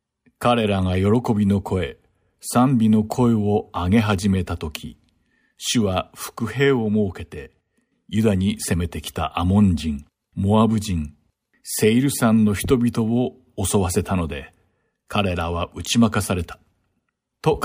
彼らが喜びの声、賛美の声を上げ始めたとき、主は伏兵を設けて、ユダに攻めてきたアモン人、モアブ人、セイル山の人々を襲わせたので、彼らは打ち負かされた。と書